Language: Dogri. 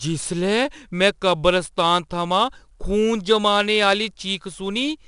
जिसलै में कबरसतान थमां खून जमाने आह्अ‌ली चीख सुनी